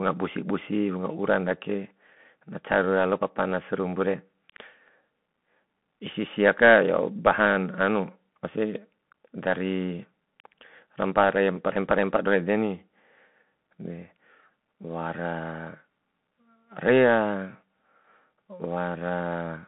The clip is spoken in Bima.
wunga busi busi wunga ura ndake, na caru lalopa pana sarumbure. Isi siaka bahan anu auske dari rempa rempa doho edeni, wara rea, wara